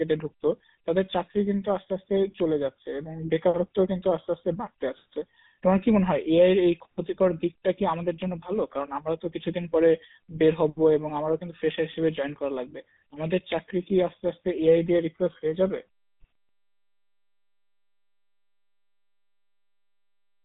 ঢুকতো তাদের চাকরি কিন্তু আস্তে আস্তে চলে যাচ্ছে এবং বেকারত্ব কিন্তু আস্তে আস্তে বাড়তে আসছে তোমার কি মনে হয় এআই এর এই ক্ষতিকর দিকটা কি আমাদের জন্য ভালো কারণ আমরা তো কিছুদিন পরে বের হব এবং আমারও কিন্তু ফ্রেশার হিসেবে জয়েন করা লাগবে আমাদের চাকরি কি আস্তে আস্তে এআই দিয়ে রিপ্লেস হয়ে যাবে